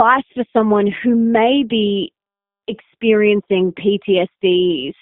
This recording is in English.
advice for someone who may be experiencing PTSD,